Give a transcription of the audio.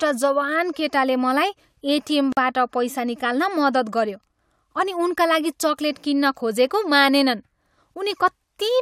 जवान केटाले मलाई एटिएमबाट पैसा निकाल्न मद्दत गऱ्यो अनि उनका लागि चकलेट किन्न खोजेको, मानेनन्। उनी कति